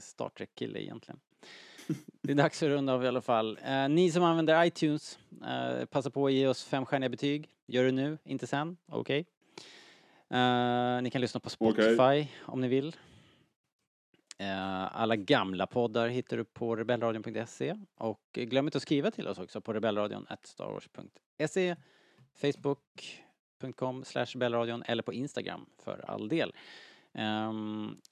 Star Trek-kille egentligen. Det är dags att runda av i alla fall. Eh, ni som använder iTunes, eh, passa på att ge oss femstjärniga betyg. Gör det nu, inte sen. Okej. Okay. Eh, ni kan lyssna på Spotify okay. om ni vill. Eh, alla gamla poddar hittar du på rebellradion.se och glöm inte att skriva till oss också på rebellradion starwars.se Facebook.com rebellradion eller på Instagram för all del. Um,